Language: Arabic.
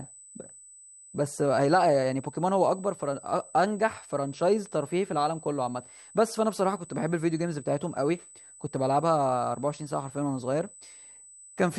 بس هي لا يعني بوكيمون هو اكبر فرن... أ- انجح فرانشايز ترفيهي في العالم كله عامه بس فانا بصراحه كنت بحب الفيديو جيمز بتاعتهم قوي كنت بلعبها 24 ساعه حرفيا وانا صغير كان في